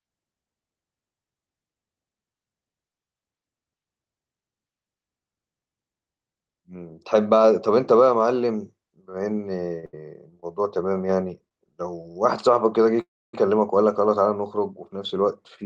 مم. تحب بقى طب انت بقى يا معلم بما ان الموضوع تمام يعني لو واحد صاحبك كده جه يكلمك وقال لك يلا تعالى نخرج وفي نفس الوقت